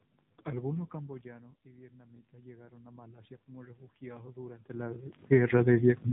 Algunos camboyanos y vietnamitas llegaron a Malasia como refugiados durante la Guerra de Vietnam.